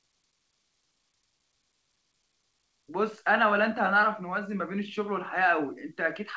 بص انا ولا انت هنعرف نوازن ما بين الشغل والحياة قوي انت اكيد